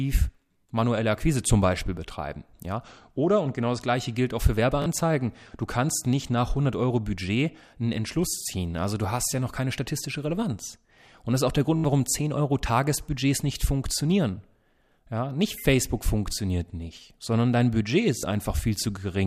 manuelle Akquise zum Beispiel betreiben. Ja? Oder, und genau das Gleiche gilt auch für Werbeanzeigen, du kannst nicht nach 100 Euro Budget einen Entschluss ziehen. Also du hast ja noch keine statistische Relevanz. Und das ist auch der Grund, warum 10 Euro Tagesbudgets nicht funktionieren. Ja? Nicht Facebook funktioniert nicht, sondern dein Budget ist einfach viel zu gering.